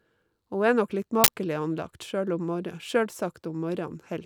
Hun er nok litt makelig anlagt, sjølv om morra sjølsagt om morgenen,